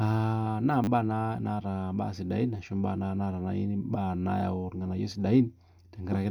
naa mbaa sidain naa mbaa nayawu mbaa nayawu irng'anayio sidai